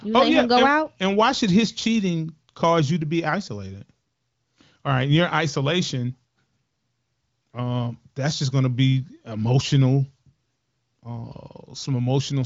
you oh, let yeah. him go and, out. And why should his cheating cause you to be isolated? All right, your isolation, um, that's just going to be emotional, uh, some emotional